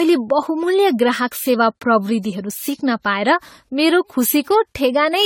मैले बहुमूल्य ग्राहक सेवा प्रविधिहरू सिक्न पाएर मेरो खुसीको ठेगानै